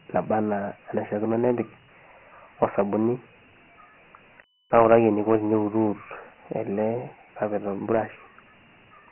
nabaa ana enaishaakino nepik o sabuni, nautaki eneiko teneutut ele carpet te mbrash